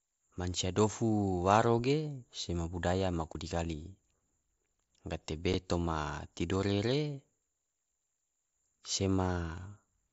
mansia dofu waro ge se budaya maku digali, gatebe toma tidore ne sema